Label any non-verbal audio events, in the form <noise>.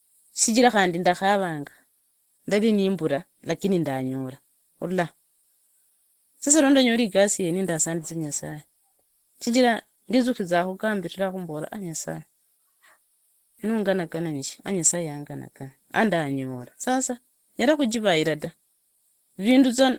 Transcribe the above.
sichira khandi ndakharanga ndari nimbura lakini ndanyora, sasa ninyora igasi yeniyi ndasandiza yasaye, sichira ndizuliza khu gambiriraa khu mbola <hesitation> nyasaye yanganagana shi anyasaye yanganagana andanyola sasa nyala khajiraira ta, vindu za